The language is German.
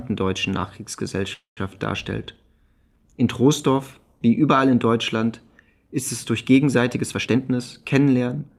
deutschen Nachkriegsgesellschaft darstellt. In Troisdorf, wie überall in Deutschland, ist es durch gegenseitiges Verständnis, Kennenlernen